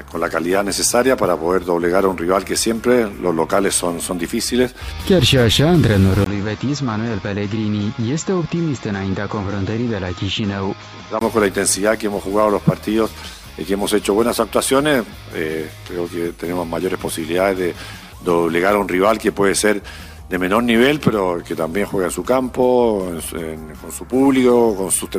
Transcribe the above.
con la, calidad necesaria para poder doblegar a un rival que siempre los locales son, son difíciles. Chiar și așa, antrenorului Manuel Pellegrini, este optimista înaintea confruntării de la Chișinău. Estamos con la intensidad que hemos jugado los partidos y que hemos hecho buenas actuaciones, eh, creo que tenemos mayores posibilidades de doblegar a un rival que puede ser de menor nivel, pero que también juega en su campo, con su público, con su